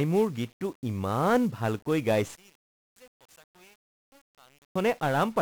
মোৰ গীতটো ইমান ভালকৈ গাইছিল যে সঁচাকৈয়ে মোৰ কাণ দুখনে আৰাম